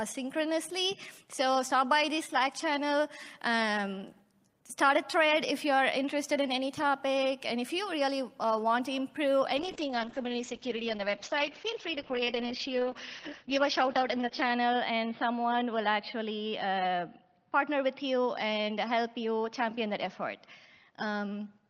asynchronously. So stop by the Slack channel. Um, start a thread if you're interested in any topic. And if you really uh, want to improve anything on Kubernetes security on the website, feel free to create an issue, give a shout out in the channel, and someone will actually uh, partner with you and help you champion that effort. Um,